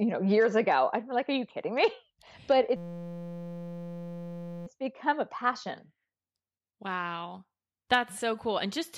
you know years ago i'd be like are you kidding me but it's become a passion wow that's so cool. And just